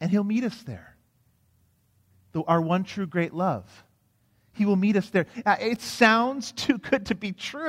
And He'll meet us there. Though our one true great love. He will meet us there. Uh, it sounds too good to be